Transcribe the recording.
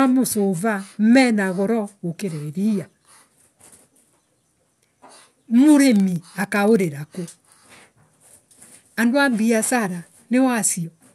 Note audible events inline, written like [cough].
macura mena goro gu kira iria. Murimi akaurira kuu [hesitation] Andu a mbiacara. nio acio.